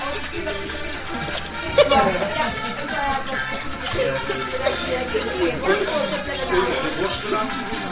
the two now, the two Let's